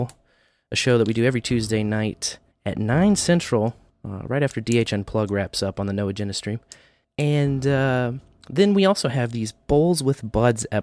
a show that we do every Tuesday night at 9 Central, uh, right after DH Unplugged wraps up on the No Agenda stream. And uh, then we also have these Bowls with Buds